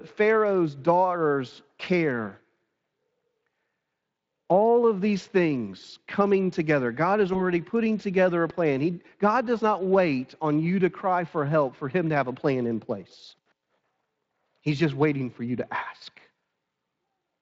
Pharaoh's daughter's care. All of these things coming together. God is already putting together a plan. He, God does not wait on you to cry for help for Him to have a plan in place. He's just waiting for you to ask.